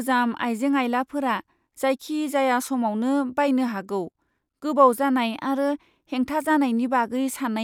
गोजाम आइजें आइलाफोरा जायखिजाया समावनो बायनो हागौ। गोबाव जानाय आरो हेंथा जानायनि बागै साननाया